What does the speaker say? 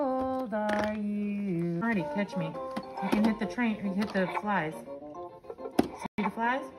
old are you? Marty, catch me. You can hit the train, you hit the flies. See the flies?